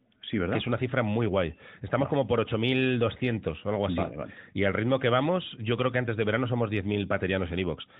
Sí, ¿verdad? Que es una cifra muy guay. Estamos como por 8.200 o algo así. Y al ritmo que vamos, yo creo que antes de verano somos 10.000 paterianos en Evox,